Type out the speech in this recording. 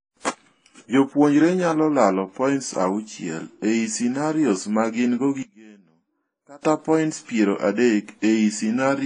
Jopuonjre nyalo lalo points auchiel ei scenarios ma gin go gi geno kata points piero adek ei scenarios